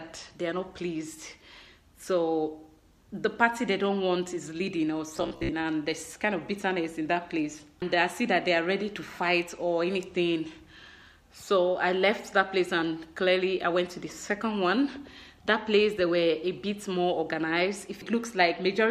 that they are not pleased so the party they don't want is leading or something and there's kind of bitterness in that place and i see that they are ready to fight or anything so i left that place and clearly i went to the second one that place they were a bit more organized it looks like majority